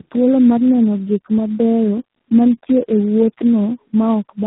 thuolo mar neno gik mabeyo mantie e wuodhno maok